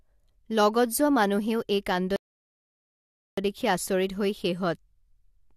লগত যোৱা মানুহেও এই কাণ্ড দেখি আচৰিত হৈ শেহত